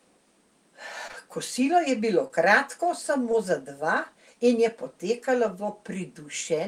Kosilo je bilo kratko, samo za dva, in je potekalo v pridušenem